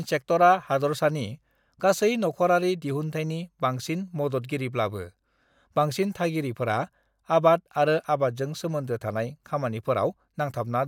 सेक्टरा हादरसानि गासै नखरारि दिहुन्थायनि बांसिन मददगिरिब्लाबो, बांसिन थागिरिफोरा आबाद आरो आबादजों सोमोन्दो थानाय खामानिफोराव नांथाबना